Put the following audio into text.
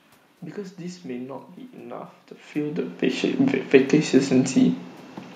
because this may not be enough to fill the